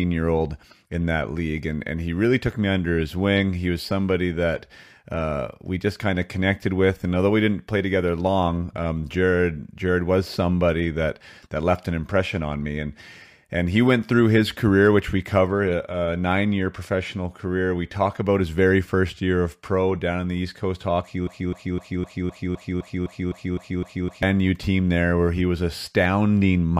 year old in that league, and and he really took me under his wing. He was somebody that. Uh, we just kind of connected with. And although we didn't play together long, um, Jared Jared was somebody that that left an impression on me. And and he went through his career, which we cover, a, a nine year professional career. We talk about his very first year of pro down in the East Coast Hockey League, brand new team there where he was astounding